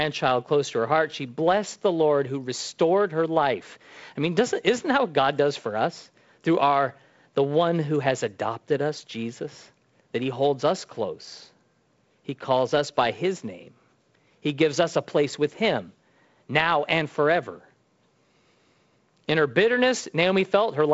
grandchild close to her heart. She blessed the Lord who restored her life. I mean, doesn't, isn't that what God does for us? Through our, the one who has adopted us, Jesus, that he holds us close. He calls us by his name. He gives us a place with him, now and forever. In her bitterness, Naomi felt her